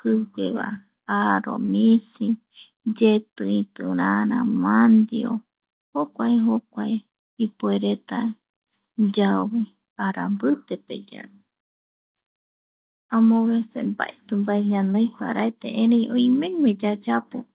jokigueva aromisi, yeti itirara, mandio jokua, jokuae ipuereta yau ara mbitepeyave (pausa) amo veces mbaeti mbae ñanoi paraete erei yaeka oimegue yayapo,